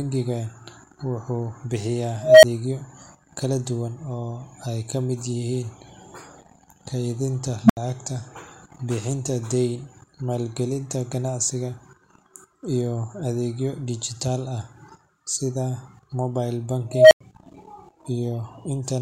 Bangigani wuxuu bixiya adeegyo kala duwan oo ay ka mid yihiin kaydinta lacagta, bixinta deyn, maalgelinta ganacsiga, iyo adeegyo dhijitaal ah sida mobile banking iyo internet